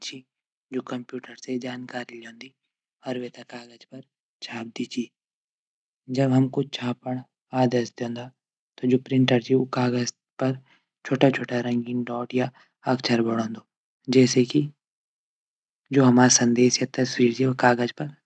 च कम्पूटर से जानकारी लींदी। वेथे कागज पर छाप दींदी च। जब हम कुछ छापडां आदेश दिंदा। यू प्रिंटर च कागज पर छुटा छुटा रंगीन डॉट या अक्षर बणौदू। जैसे की जू हमर संदेश या तस्वीर च वा कागज पर